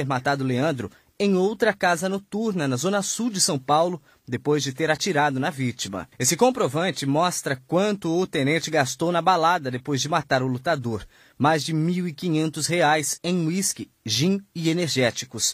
matado Leandro, em outra casa noturna na zona sul de São Paulo depois de ter atirado na vítima. Esse comprovante mostra quanto o tenente gastou na balada depois de matar o lutador: mais de R$ 1.500 em uísque, gin e energéticos.